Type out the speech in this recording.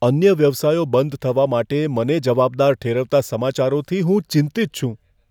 અન્ય વ્યવસાયો બંધ થવા માટે મને જવાબદાર ઠેરવતા સમાચારોથી હું ચિંતિત છું.